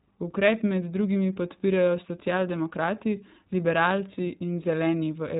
Ukrep med drugimi podpirajo socialdemokrati, liberalci in Zeleni v